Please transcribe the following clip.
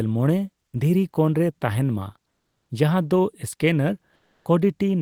ᱢᱚᱲᱮ ᱰᱫᱤᱨᱤ ᱠᱳᱱ ᱨᱮ ᱛᱟᱦᱮᱱ ᱢᱟ, ᱡᱟᱦᱟᱫᱚ ᱥᱠᱮᱱᱟᱨ ᱠᱳᱰᱴᱤᱱᱟᱯᱟᱭ